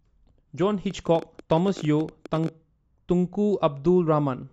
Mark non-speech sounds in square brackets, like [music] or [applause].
John Hitchcock Thomas Yeo [unintelligible] Tunku Abdul Rahman